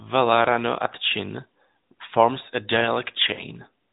Uripiv-Wala-Rano-Atchin forms a dialect chain.